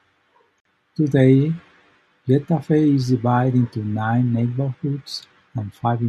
Today, Getafe is divided into nine neighbourhoods and five